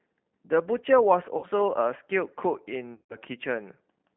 the butcher was also a skilled cook in kitchen